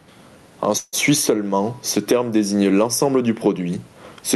En Suisse seulement, ce terme désigne l'ensemble du produit, ce